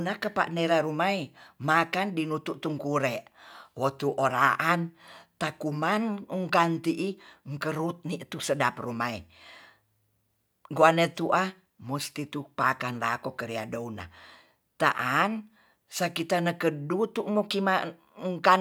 kepa nera rumai' makan dinututu kure otu oraan takuman ungkan ti'i kerut ni sedap rumae goeno tu a musti tu pakan lako kera dona ta'an sekita neke dutu moki man mungkan